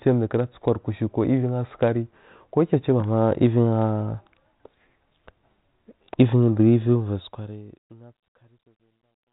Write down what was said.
tse du kwarasukuri kushowu uviyi asukari kuwo kiya a ciwobam a uviyi yviyi dugu uviyi ha a sukari so sai duwo a